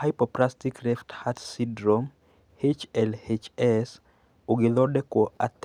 hypoplastic left heart syndrome (HLHS) ũngĩthondekwo atĩa?